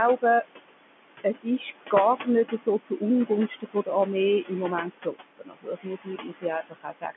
glaube, es ist gar nicht so zu Ungunsten der Armee im Moment gelaufen. Also das muss ich, muss ich einfach auch sagen.